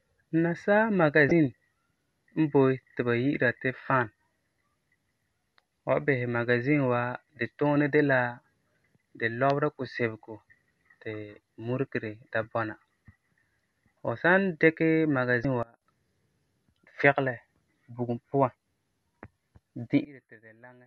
Nasaa magazin n boi ti ba yi'ira di ti fan. Fu san bisɛ magazin wa, di tuunɛ de la di lɔbera kusebego ti muregere da bɔna. Fu san dikɛ magazin wa figelɛ bugum puan, di'e di ti di laŋɛ,